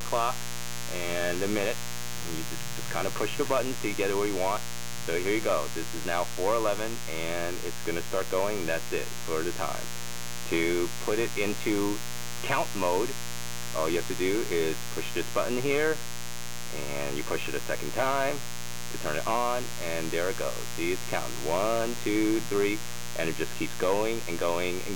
o'clock and the minutes and you just, just kind of push the buttons to get it where you want. So here you go. This is now 4.11 and it's going to start going. That's it for the time. To put it into count mode, all you have to do is push this button here and you push it a second time to turn it on, and there it goes. See, it's counting. One, two, three, and it just keeps going and going and